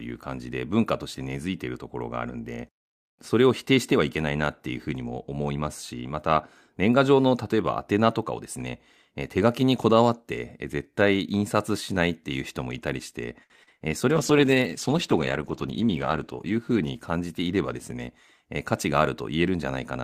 いう感じで、文化として根付いているところがあるんで、それを否定してはいけないなっていうふうにも思いますし、また、年賀状の例えば宛名とかをですね、えー、手書きにこだわって、えー、絶対印刷しないっていう人もいたりして、えー、それはそれでその人がやることに意味があるというふうに感じていればですね、えー、価値があると言えるんじゃないかな